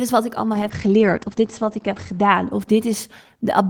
is wat ik allemaal heb geleerd, of dit is wat ik heb gedaan, of dit is de